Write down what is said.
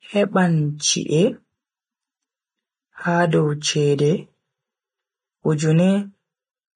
Heban chi'e ha dow cede ujune